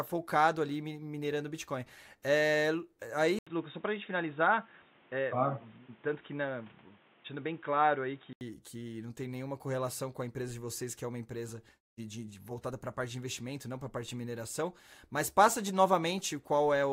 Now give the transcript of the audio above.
focado ali minerando Bitcoin. É, aí, Lucas, só para a gente finalizar, é, claro. tanto que na, deixando bem claro aí que, que não tem nenhuma correlação com a empresa de vocês, que é uma empresa de, de voltada para a parte de investimento, não para a parte de mineração, mas passa de novamente qual é